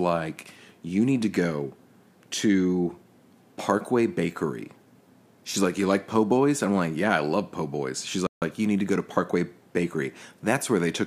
like, "You need to go to Parkway Bakery." She's like, "You like po' boys?" I'm like, "Yeah, I love po' boys." She's like, "You need to go to Parkway bakery. That's where they took